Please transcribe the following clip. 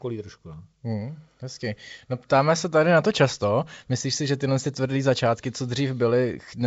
okolí trošku. No. Mm, hezky. No ptáme se tady na to často. Myslíš si, že tyhle ty tvrdý začátky, co dřív byly,